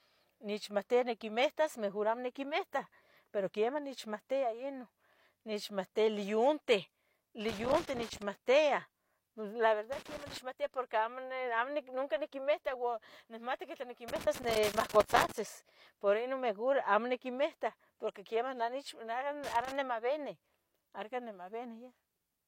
nechmahtia niquemitas. mejor amo niquemita, pero quemah. nechmahtia inun Nechmahtia leyunteh, leyunteh. nechmahtia, la verdad quiemah. nechmahtiaya porque amo, amo, nunca niquimita ua nihmati. nihmati que tla niquimitas. ne mahcotzahtzis, por inun. mejor amo niquimitah, porque. quiemah nah aran, aran nimaveneh. argan nimaveneh ya